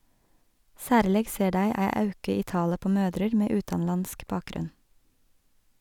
Særleg ser dei ei auke i talet på mødrer med utanlandsk bakgrunn.